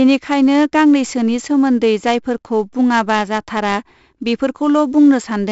बेनिखायनो गांनैसोनि सोमोन्दै जायफोरखौ बुंङापा जाथारा बेफोरखौल बुंनो सान्दों